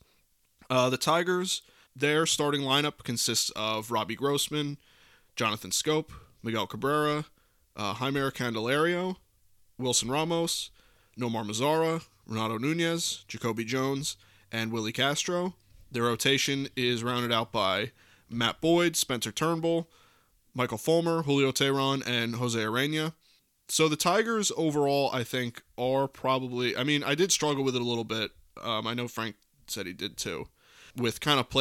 Uh, the Tigers, their starting lineup consists of Robbie Grossman, Jonathan Schoop, Miguel Cabrera, uh, Jaime Candelario, Wilson Ramos, Nomar Mazara, Renato Nunez, Jacoby Jones, and Willi Castro. Their rotation is rounded out by Matt Boyd, Spencer Turnbull, Michael Fulmer, Julio Teheran, and Jose Urena so the Tigers overall, I think, are probably. I mean, I did struggle with it a little bit. Um, I know Frank said he did too, with kind of